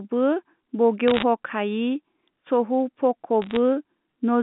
बगेवहखायि सहौफखबो